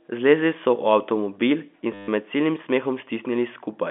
Zlezli so v avtomobil in med silnim smehom stisnili skupaj.